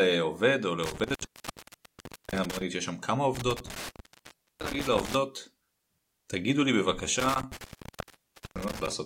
לעובד או נגיד שיש שם כמה לעובדות, תגידו לי בבקשה לעשות